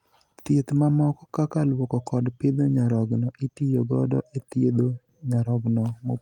Thieth ma moko kaka luoko kod pidho nyarogno itiyo godo e thiedho nyarogno